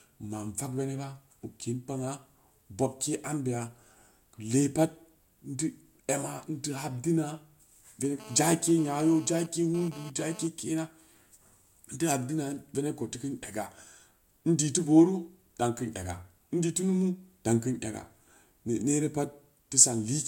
in ma in fag benebba o ken kpang aa bob ke ambeya keu lee pat in teu ema in teu habdina veneb jake nya yeu jake wundu jake kena in teu habdina veneb kou teu keun ega in di teu booru dan kin ega in di teu numu dan kin ega ne nere pat in teu san like